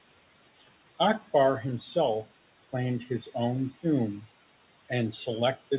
Akbar himself planned his own tomb and selected